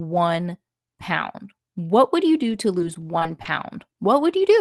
one pound. What would you do to lose one pound? What would you